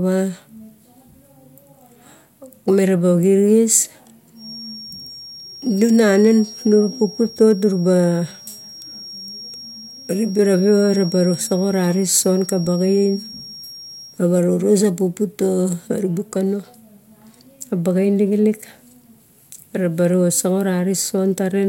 awa. Mera ba xirixis nu nanan ru pupu to duraba ribe ra wiau ra ba soxot ra arisoson ka baxain rawa roros a pupu to a rubuk kano. A baxain lixilik eraba